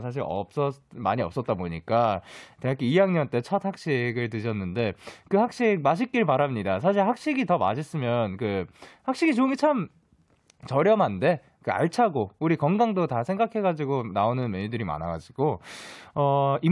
사실 없었, 많이 없었다 보니까 대학교 2학년 때 첫 학식을 드셨는데 그 학식 맛있길 바랍니다. 사실 학식이 더 맛있으면 그 학식이 좋은 게 참 저렴한데 그 알차고 우리 건강도 다 생각해가지고 나오는 메뉴들이 많아가지고 어